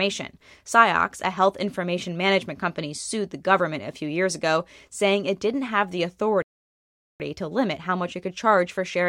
information. Ciox, a health information management company, sued the government a few years ago, saying it didn't have the authority to limit how much it could charge for sharing